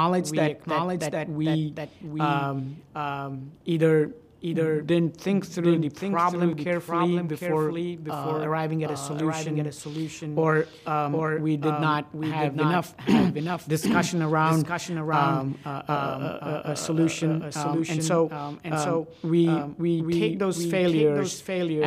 We acknowledge that that that we either didn't think through the problem carefully before uh, arriving at a solution, or um, we did not have enough discussion around um, a, a, a, solution. Um, and so um, we, we take those failures